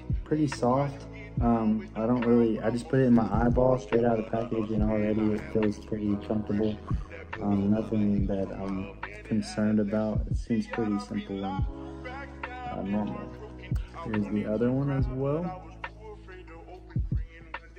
pretty soft. Um, I don't really, I just put it in my eyeball straight out of the package and already it feels pretty comfortable. Um, nothing that I'm concerned about. It seems pretty simple and uh, normal. Here's the other one as well.